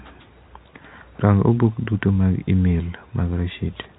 Rang' obok duto mag imel mag Rashid.